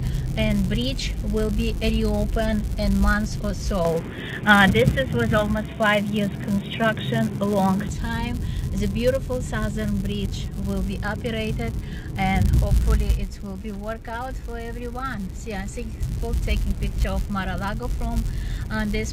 and bridge will be reopened in months or so uh, this is was almost five years construction a long time the beautiful southern bridge will be operated and hopefully it will be work out for everyone see I see people taking picture of Mar-a-Lago from uh, this